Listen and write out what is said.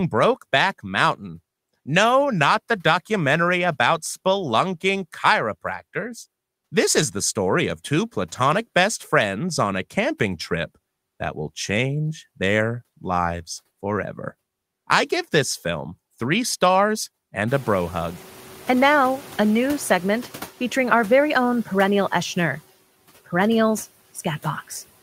Brokeback Mountain. No, not the documentary about spelunking chiropractors. This is the story of two platonic best friends on a camping trip that will change their lives forever. I give this film three stars and a bro hug. And now, a new segment featuring our very own perennial Eschner Perennials Scatbox.